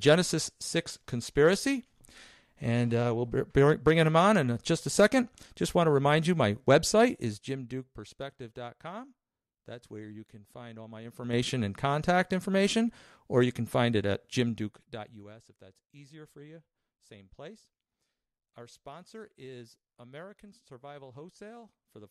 Genesis 6 conspiracy. And uh, we'll be bringing him on in just a second. Just want to remind you my website is jimdukeperspective.com. That's where you can find all my information and contact information, or you can find it at jimduke.us if that's easier for you. Same place. Our sponsor is American Survival Wholesale for the